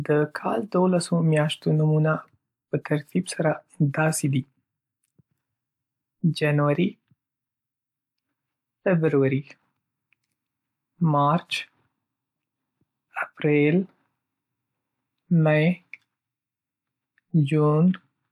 د کال د دولسو میاشتو نومونه په ترتیب سره داسې دي: جنوري، فبروري، مارچ، اپریل، می، جون،